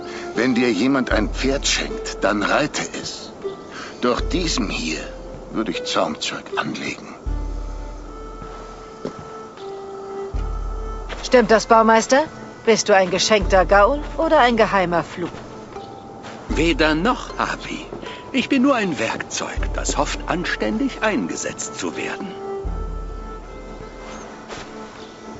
wenn dir jemand ein Pferd schenkt, dann reite es. Doch diesem hier würde ich Zaumzeug anlegen. Stimmt das, Baumeister? Bist du ein geschenkter Gaul oder ein geheimer Flug? Weder noch, Harpy. Ich bin nur ein Werkzeug, das hofft, anständig eingesetzt zu werden.